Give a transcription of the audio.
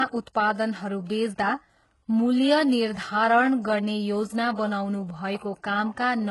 उत्पादनहरू बेच्दा मूल्य निर्धारण गर्ने योजना बनाउनुभएको कामका